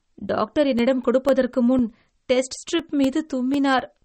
Doctor என்னிடம் கொடுப்பதற்கு முன் டெஸ்ட் ஸ்டிரிப்மீது தும்மினார்.